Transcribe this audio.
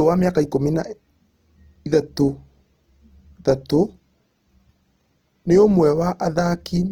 ũyũ wa mĩaka ikũmi na ithathatũ nĩ ilũmwe wa athaki